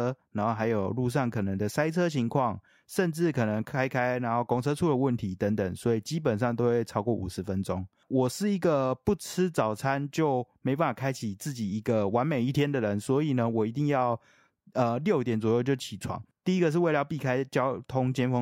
然后还有路上可能的塞车情况，甚至可能开开然后公车出了问题等等，所以基本上都会超过五十分钟。我是一个不吃早餐就没办法开启自己一个完美一天的人，所以呢，我一定要呃六点左右就起床。第一个是为了避开交通尖峰